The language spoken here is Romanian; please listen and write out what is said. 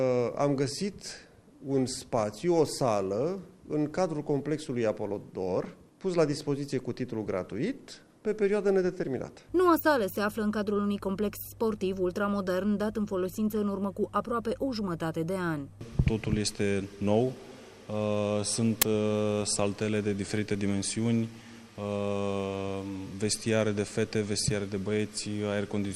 am găsit un spațiu, o sală, în cadrul complexului Apolodor, pus la dispoziție cu titlu gratuit, pe perioadă nedeterminată. Noua sală se află în cadrul unui complex sportiv ultramodern dat în folosință în urmă cu aproape o jumătate de an. Totul este nou, uh, sunt uh, saltele de diferite dimensiuni, vestiare de fete, vestiare de băieți, aer